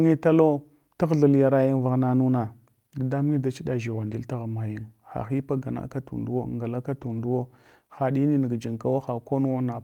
chubayetalo, taghthu yaɗa yan vaghna muna. Dadamunyo da chiɗa dʒighwa ndil taghan mayin. Ha hipa gana ka tundawo, ngalaka tunduwo, haɗ mund gyankawo, ha konuwu na